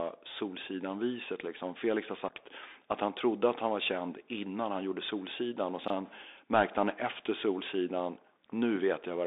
Solsidan-viset. Liksom. Felix har sagt att han trodde att han var känd innan han gjorde Solsidan. Och sen märkte han efter Solsidan nu vet jag vad